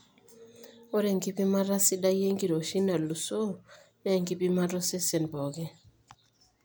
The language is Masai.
ore enkipimata sidai enkiroshi nalusoo naa enkipimata osesen pooki